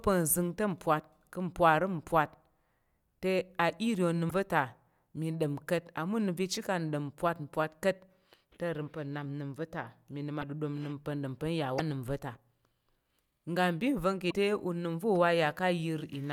pa̱ng nzəng te pwat, ka̱ parəm mpwat te, a i ri onəm va̱ ta mi ɗom ka̱t ama unəm va̱ ichika nɗom pwat pwat kat te nrəng pa̱ nnap nəm va̱ta mi nəm aɗədom nəm pa̱ nəm pa̱ n ya nəm va̱ta nga bi nvəva̱ng ka̱ te unəm va̱ uwa ya ka ayər